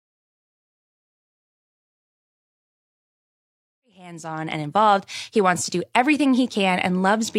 told E! News that they are home and getting settled. Joe is very hands on and involved. He wants to do everything he can and loves